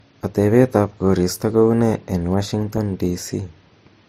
atebtab koristo kounee en washington d c